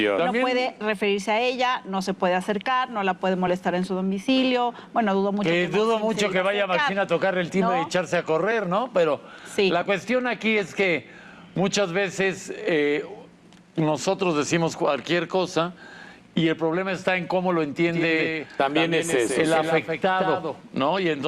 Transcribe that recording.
Dios. No puede referirse a ella, no se puede acercar, no la puede molestar en su domicilio. Bueno, dudo mucho que, dudo mucho que vaya Maxim a tocar el timbre y echarse a correr, ¿no? Pero la cuestión aquí es que muchas veces eh, nosotros decimos cualquier cosa y el problema está en cómo lo entiende también es eso, el afectado, ¿no? Y